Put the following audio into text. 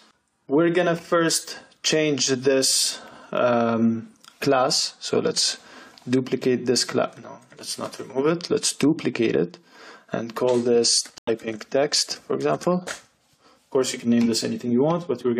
We're going to first change this um, class. So let's duplicate this class. No, let's not remove it. Let's duplicate it and call this typing text, for example. Of course, you can name this anything you want, but we're